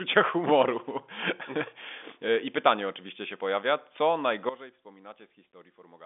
poczucie humoru. E, I pytanie oczywiście się pojawia. Co najgorzej wspominacie z historii formogatki?